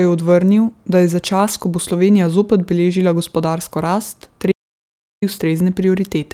je odvrnil, da je za čas, ko bo Slovenija zopet beležila gospodarsko rast, treba ustrezne prioritete.